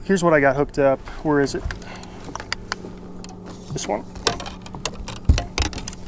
here's what I got hooked up. Where is it? This one.